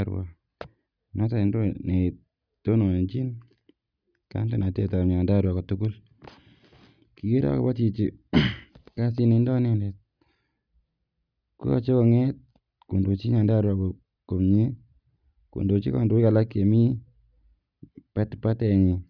noton netononjin kandoinatetab Nyandarua kotugul kikere akobo chichi kasit netindoi inendet koyoche konget kondochi Nyandarua komie, kondochi kandoik alak chemii bat batenyin